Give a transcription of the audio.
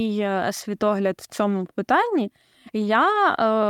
е, світогляд в цьому питанні, я